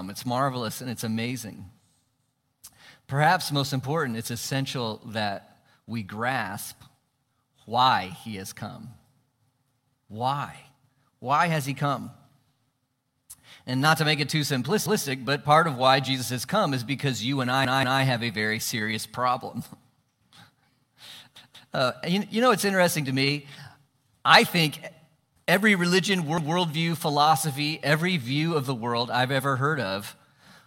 It's marvelous and it's amazing. Perhaps most important, it's essential that we grasp why he has come. Why? Why has he come? And not to make it too simplistic, but part of why Jesus has come is because you and I have a very serious problem. Uh, you, you know, it's interesting to me. I think every religion, worldview, philosophy, every view of the world I've ever heard of,